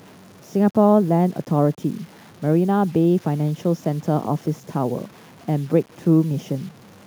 Singapore Land Authority Marina Bay Financial Centre Office Tower and Breakthrough Mission